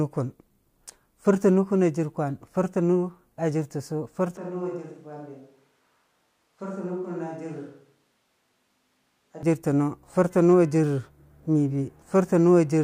nukkun, Fʊr tə nukkun a jɨr kwan, fʊr tə nʊ a jɨr təssʊ, fʊr tə nʊ a jɨr tə bwanbi, fʊr tə nukkun a jɨr a jɨr lə nv, fʊr tə mʊ a jɨr nyiibii, fʊr tə mʊ a jɨr